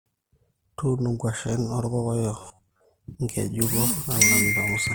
tuuno nkwashen olkokoyo ngejuko nalamita musan